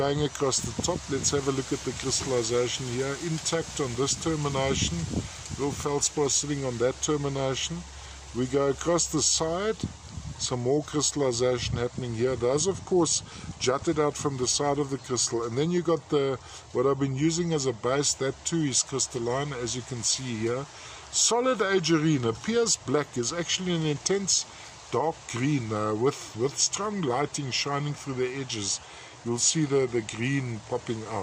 going across the top. Let's have a look at the crystallization here. Intact on this termination. Little feldspar sitting on that termination. We go across the side. Some more crystallization happening here. Those, of course, jutted out from the side of the crystal. And then you got the what I've been using as a base. That too is crystalline, as you can see here. Solid agerina, Pierce Black, is actually an intense dark green uh, with, with strong lighting shining through the edges you'll see the, the green popping